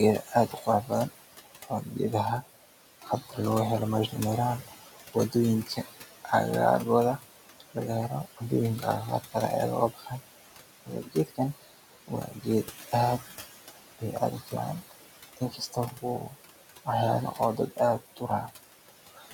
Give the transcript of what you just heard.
geeda aad uqurux badan oo geedaha aad looga helo meelaha wadoyinka agagaarkooda laga helo, meelahaas ayeey aad ooga baxaan, geedkan waa geed aad iyo aad ufican, in kasto oo uu wax yaaba dadka duraayo,